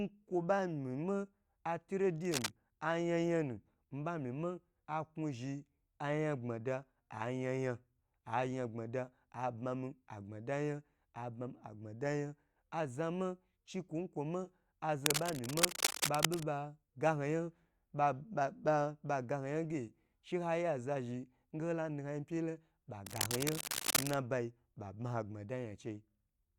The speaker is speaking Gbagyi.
nkwo ba mima ati radio nu ayan yan nu mima mi ma a knu zhi ayan gbada ayan yan ayan gbmada abma mi agbmada yan abma mi agbmada yan aza ma chi nkwo ma aza ho ba mi ma babe ba ga ho yan baba ba ga ho yan ge she ha ye aza zhi nge ho la lanu ha yi pye n nabayi ba bmaho agbmada yan inchei